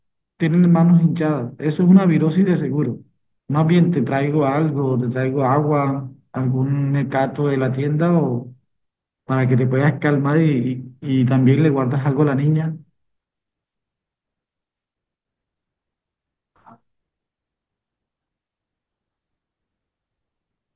tienen manos hinchadas. Eso es una virosis de seguro. Más bien te traigo algo, te traigo agua, algún mecato de la tienda o para que te puedas calmar y, y, y también le guardas algo a la niña.